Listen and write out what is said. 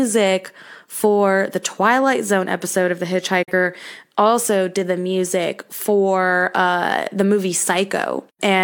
music for the Twilight Zone episode of The Hitchhiker, also did the music for uh, the movie Psycho. And